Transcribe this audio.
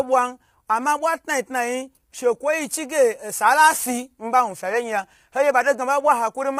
bwan ama bwa fnayi tnayii shekwo chige osa lasi n miba wufe wya yin ya hogye boto gna ma bwa hakurin